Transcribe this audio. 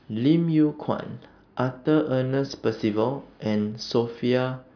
Lim Yew Kuan Arthur Ernest Percival and Sophia